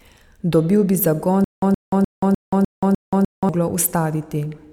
Dobil bi zagon moglo ustaviti.